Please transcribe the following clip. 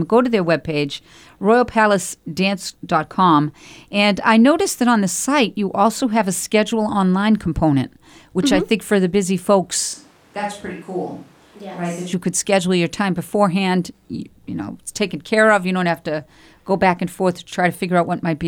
Go to their webpage, royalpalacedance.com. And I noticed that on the site, you also have a schedule online component, which mm-hmm. I think for the busy folks, that's pretty cool. Yes. Right? That you could schedule your time beforehand. You, you know, it's taken care of. You don't have to go back and forth to try to figure out what might be